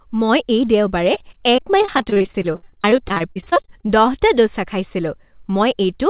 মই এই দেওবাৰে এক মাইল সাঁতুৰিছিলো আৰু তাৰপিছত দহটা ডোছা খাইছিলোঁ। মই এইটো